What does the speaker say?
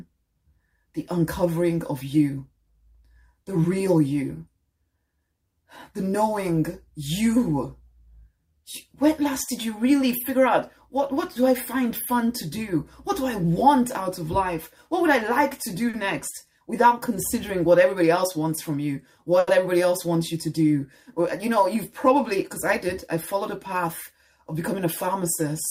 The uncovering of you, the real you, the knowing you when last did you really figure out what, what do I find fun to do? What do I want out of life? What would I like to do next? Without considering what everybody else wants from you, what everybody else wants you to do. Or, you know, you've probably, because I did, I followed a path of becoming a pharmacist